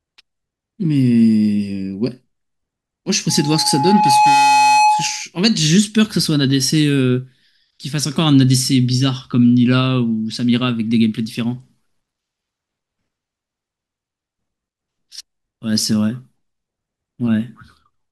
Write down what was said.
Mais. euh, Ouais. Moi, je suis pressé de voir ce que ça donne parce que, parce que je- en fait, j'ai juste peur que ce soit un ADC euh, qui fasse encore un ADC bizarre comme Nila ou Samira avec des gameplays différents. Ouais, c'est vrai. Ouais.